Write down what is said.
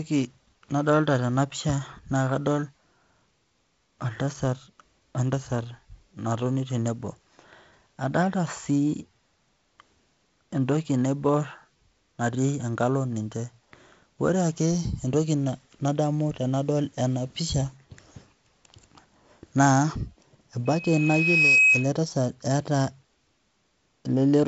nadolita tena pisha naa kadol oltasat we ntasat natoni tenebo. Adolita sii entoki naiborr natii enkao ninche. Ore ake entoki nadamu tenadol ena pisha naa embaiki nayiolo ele tasat eeta, eeta elelero